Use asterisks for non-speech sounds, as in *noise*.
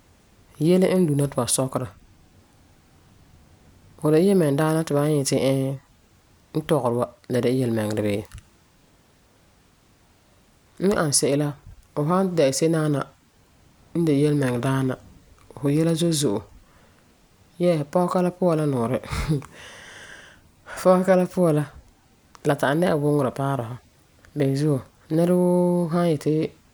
Yele n lu na ti ba sɔkera, fu de yelemɛŋedaana ti ba wan nyaŋɛ yeti ɛɛ fu tɔgeri wa la de la yelemɛŋɛrɛ bee. E ani se'em la fu san dɛna se'em n de yelemɛŋɛrɛ daana, fu yɛla zo'e zo'e yɛɛ, pɔsega la buurena. *laughs* Pɔsega la puan la ta'am dɛna wuŋerɛ paara fu. Beni zuo, nɛrewoo san